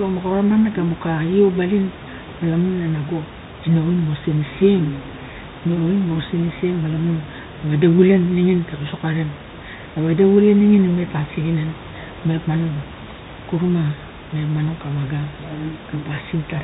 moxo wa nabu ka xiu abaling ma lamu e nago a oin o siniseng ne oin mo siniseng na wade xulen ningin ka wisok karen e wade xulen kure ningin imet tasixinen kuru ma met manong ka waga ka pasin tarn